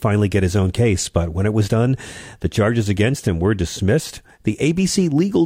finally get his own case. But when it was done, the charges against him were dismissed. The ABC legal